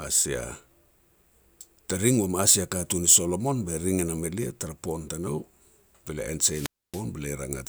a sia, te ring wam a sia katun i Solomon, be ring e nam elia tara pon tanou, be lia ensa be lia rangat